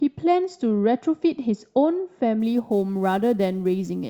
plans to retrofit his own family home rather than razing